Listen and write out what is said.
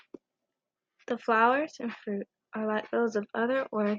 The flowers and fruit are like those of other